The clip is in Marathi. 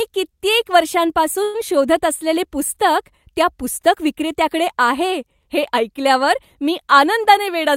कित्येक वर्षांपासून शोधत असलेले पुस्तक त्या पुस्तक विक्रेत्याकडे आहे हे ऐकल्यावर मी आनंदाने वेडा